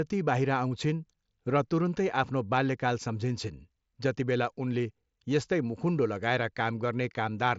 बाहिर आउँछन् र तुरुन्तै आफ्नो बाल्यकाल सम्झन्छिन्, जतिबेला उनले यस्तै मुखुन्डो लगाएर काम गर्ने कामदारलाई